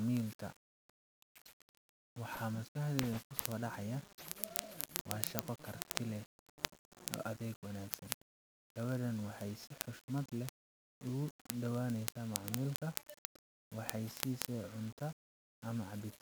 waxa maskaxdayda ku soo dhacaya shaqo karti iyo adeeg wanaagsan. Gabadhan waxay si xushmad leh ugu soo dhawdahay macmiilka, waxay siiyeyaa cuntada ama